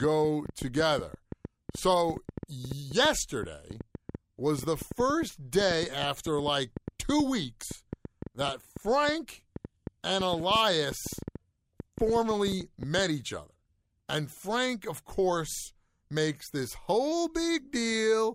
go together. So, yesterday was the first day after like two weeks that Frank and Elias formally met each other. And Frank, of course, makes this whole big deal